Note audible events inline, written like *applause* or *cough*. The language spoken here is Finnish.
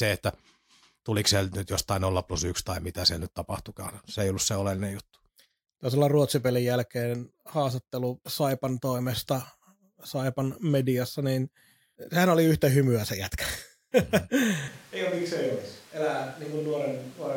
se, että tuliko se nyt jostain 0 plus 1 tai mitä se nyt tapahtukaan. Se ei ollut se oleellinen juttu. Taisi olla Ruotsipelin jälkeen haastattelu Saipan toimesta Saipan mediassa, niin hän oli yhtä hymyä se jätkä. Mm-hmm. *laughs* ole, miksei olisi. Elää niin kuin nuoren, nuoren